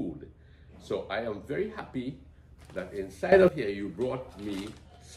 food. So I am very happy that inside of here you brought me